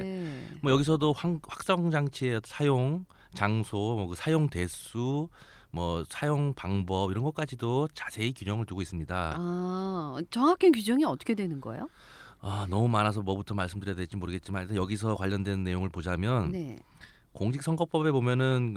네. 뭐 여기서도 확, 확성 장치의 사용 장소 뭐 그 사용 대수 뭐 사용 방법 이런 것까지도 자세히 규정을 두고 있습니다. 아 정확한 규정이 어떻게 되는 거예요? 아 너무 많아서 뭐부터 말씀드려야 될지 모르겠지만 여기서 관련된 내용을 보자면. 네. 공직선거법에 보면은